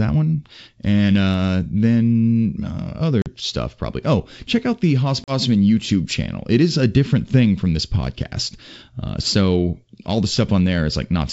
that one? And uh, then uh, other stuff probably. Oh, check out the Hoss Bossman YouTube channel. It is a different thing from this podcast. Uh, so all the stuff on there is like not